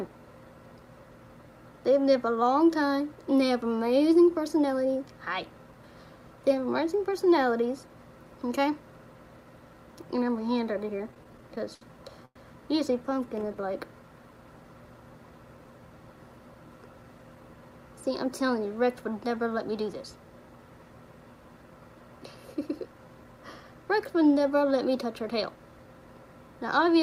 They live a long time, and they have amazing personalities. Hi have rising personalities, okay? And know my hand out of here, because usually pumpkin is like. See, I'm telling you, Rex would never let me do this. Rex would never let me touch her tail. Now, obviously,